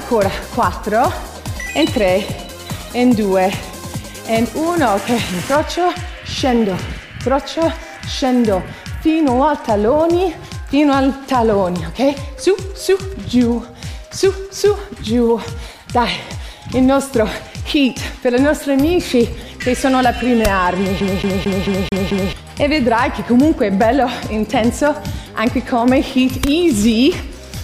Ancora 4 e 3 e 2 e uno, ok, incrocio, scendo, incrocio, scendo, fino al talloni, fino al talloni, ok? Su, su, giù, su, su, giù. Dai, il nostro hit per i nostri amici che sono le prime armi. E vedrai che comunque è bello intenso anche come hit easy,